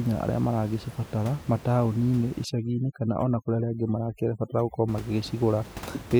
arĩa maragĩcibatara, matao-ninĩ, icagi-nĩ, kana ona kũrĩ arĩa angĩ maragĩbatara gũkorwo magĩcigũra. Nĩ